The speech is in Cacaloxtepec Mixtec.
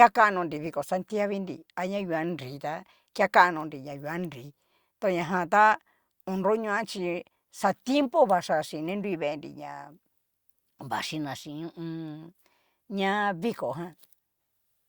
kea kanonri viko santievii nri, aña nguan nri ta kea kanonri ña nguan nrí, to ña jan ta ho nruñua chí, xa tiempo vaxhia xin ni nru venri ña, vaxhina chín hu u un. ña viko jan.